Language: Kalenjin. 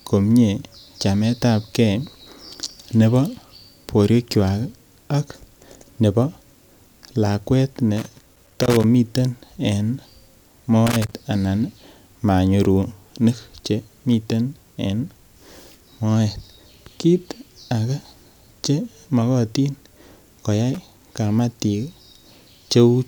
komie chametab ne bo borwekwak ak ne bo lakwet netokomiten en moet anan manyurunik chemiten en moet, kit ake neyoche koyai kamatik cheu